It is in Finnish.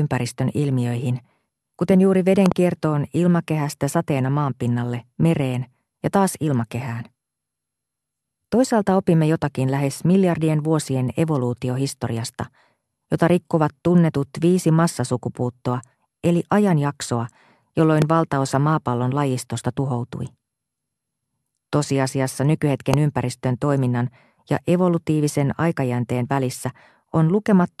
ympäristön ilmiöihin – kuten juuri veden kiertoon ilmakehästä sateena maanpinnalle, mereen ja taas ilmakehään. Toisaalta opimme jotakin lähes miljardien vuosien evoluutiohistoriasta, jota rikkovat tunnetut viisi massasukupuuttoa, eli ajanjaksoa, jolloin valtaosa maapallon lajistosta tuhoutui. Tosiasiassa nykyhetken ympäristön toiminnan ja evolutiivisen aikajänteen välissä on lukemattomia